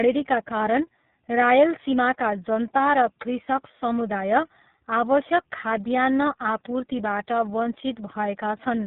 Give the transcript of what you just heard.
खडेरीका कारण रायलसीमाका जनता र कृषक समुदाय आवश्यक खाद्यान्न आपूर्तिबाट वञ्चित भएका छन्।